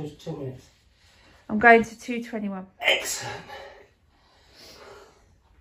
two minutes? I'm going to 221. Excellent.